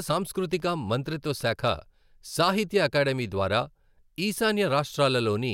సాంస్కృతిక మంత్రిత్వశాఖ సాహిత్య అకాడమీ ద్వారా, ఈశాన్య రాష్ట్రాలలోని